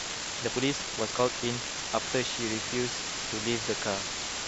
the police was called in after she refused to leave the car